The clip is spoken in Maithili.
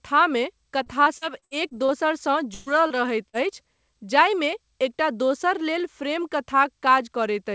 कथामे कथासभ एक दोसरसँ जुड़ल रहैत अछि, जाहिमे एकटा दोसर लेल फ्रेम कथाक काज करैत